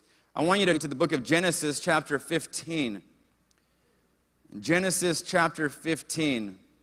I want you to me to the book of Genesis, chapter 15. Genesis, chapter 15,